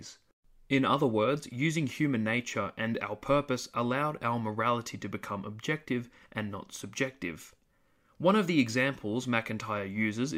In other words, using human nature and our purpose allowed our morality to become objective and not subjective. One of the examples MacIntyre uses